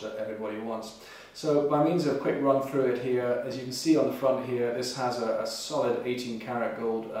that everybody wants so by means of a quick run through it here as you can see on the front here this has a, a solid 18 karat gold